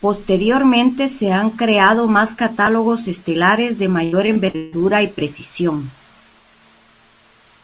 Posteriormente se han creado más catálogos estelares de mayor envergadura y precisión.